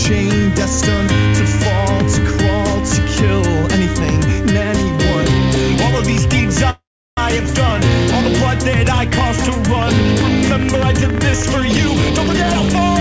chained destined